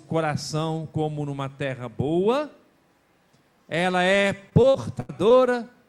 coração como numa terra boa, ela é portadora